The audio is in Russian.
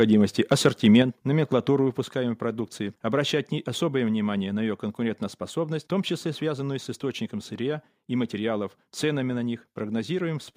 необходимости ассортимент, номенклатуру выпускаемой продукции, обращать не особое внимание на ее конкурентоспособность, в том числе связанную с источником сырья и материалов, ценами на них, прогнозируемым